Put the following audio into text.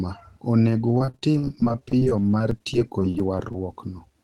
"Onego watim mapiyo mar tieko ywarruokno